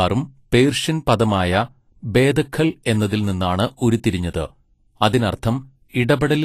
Persian പദമായ ബേദഖൽ എന്നതിൽ നിന്നാണ് ഉരുത്തിരിഞ്ഞത്, അതിനർത്ഥം ഇടപെടലിൽ